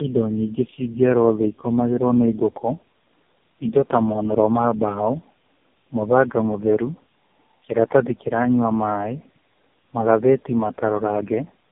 indo nyingĩ cingĩarwo thĩ ikomagĩrwo nĩ ngũkũ, indo ta monũro ma mbaũ, mũthanga mũtheru, kĩratathi kĩranyua maaĩ, magathĩti matarũrange